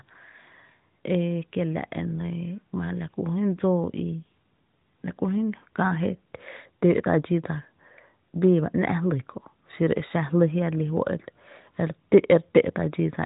e kiela’ e nɇɇ la ku jyn dsóo i la kú kää jé tǿǿ’ tá’ dxí dsa bii ba ‘nⱥ’ jlý kö’ xiro a exa jlý a jia’ re lí fó’ e re tǿǿ tá’